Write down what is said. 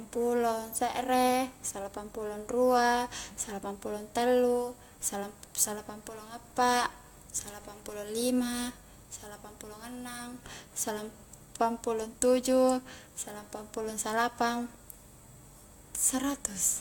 pulo se're, sara-salapang pulo rua, salapang pulo tallu, sala-salapang pulo appa, salapang pulo lima, salapang pulo annang, salapang pulo tuju, salapang pulo salapang, seratus.